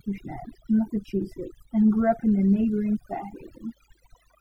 Acushnet, Massachusetts and grew up in neighboring Fairhaven.